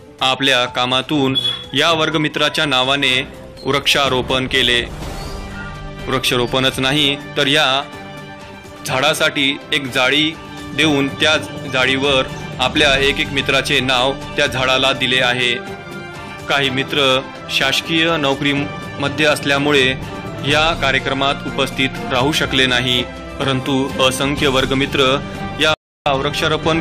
आपल्या कामातून या वर्गमित्राच्या नावाने वृक्षारोपण केले वृक्षारोपणच नाही तर या झाडासाठी एक जाळी देऊन त्या जाळीवर आपल्या एक एक मित्राचे नाव त्या झाडाला दिले आहे काही मित्र शासकीय नोकरीमध्ये असल्यामुळे या कार्यक्रमात उपस्थित राहू शकले नाही परंतु असंख्य वर्गमित्र या वृक्षारोपण